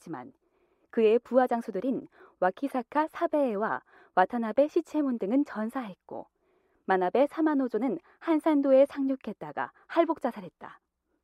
그의 부하 장수들인 와키사카 사베에와 와타나베 시체몬 등은 전사했고 마나베 사마노조는 한산도에 상륙했다가 할복 자살했다.